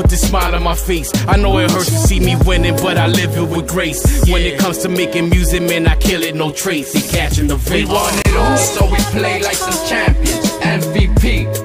this smile on my face. I know it hurts to see me winning, but I live it with grace. When it comes to making music, man, I kill it, no trace catching the V. We want it all, so we play like some champions. MVP,